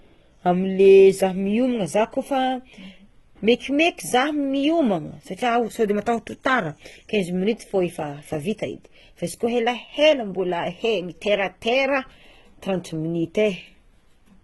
Amle zah miomana za kôfa mekimeky zah miomana satria o sode mataotro ho tara quinze minute fô efa fa vita edy fa izy koa helahela mbola he miteratera trente minute e.